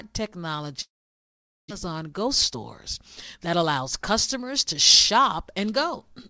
technology Amazon Go stores that allows customers to shop and go.